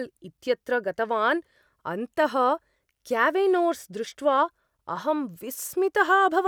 इत्यत्र गतवान्, अन्तः क्यावेर्नोस् दृष्ट्वा अहम् विस्मितः अभवम्।